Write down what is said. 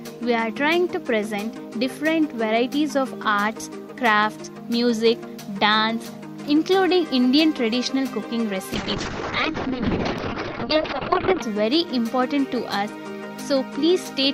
we are trying to present different varieties of arts, crafts, music, dance, including Indian traditional cooking recipes and many more. Your support is very important to us. So please stay